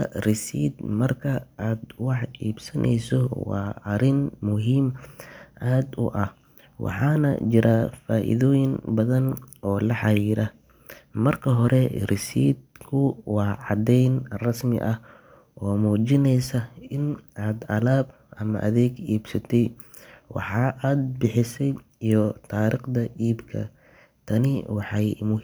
receipt marka aad wax iibsanayso waa arrin aad muhiim u ah, waxaana jira faa’iidooyin badan oo la xiriira. Marka hore, receipt-ku waa caddeyn rasmi ah oo muujinaysa in aad alaab ama adeeg iibsatay, waxa aad bixisay, iyo taariikhda iibka. Tani waxay